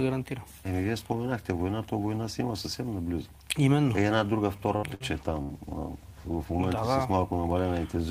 гарантира. Еми, вие споменахте, войната, война си има съвсем наблизо. Именно. Е една друга, втора тече там в момента да, да. с малко намалена интензивност.